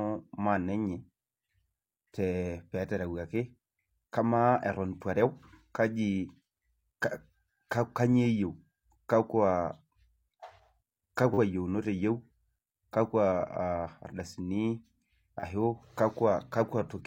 pee eterewuaki kanyioo eyieu ashu kakua